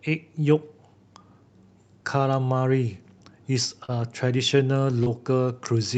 Egg Yolk Calamari is a traditional local cuisine